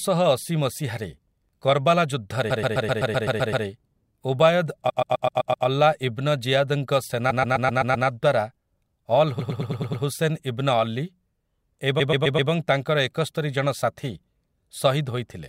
ଛଅଶହଅଶି ମସିହାରେ କର୍ବାଲା ଯୁଦ୍ଧରେ, ଉବାୟଦ୍ ଅଲ୍ଲା ଇବ୍ନ ଜିୟାଦ୍‌ଙ୍କ ସେନା ଦ୍ୱାରା ଅଲ୍ ହୁସେନ୍ ଇବ୍ନ ଅଲୀ ଏବଂ ତାଙ୍କର ଏକସ୍ତରି ଜଣ ସାଥୀ ଶହୀଦ ହୋଇଥିଲେ ।